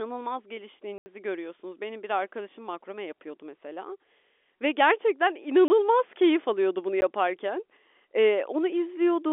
inanılmaz geliştiğinizi görüyorsunuz. Benim bir arkadaşım makrome yapıyordu mesela. Ve gerçekten inanılmaz keyif alıyordu bunu yaparken. Ee, onu izliyordum.